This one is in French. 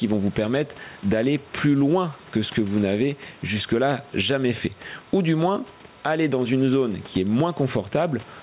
vont vous permettre d'aller plus loin que ce que vous n'avez jusque-là jamais fait. Ou du moins aller dans une zone qui est moins confortable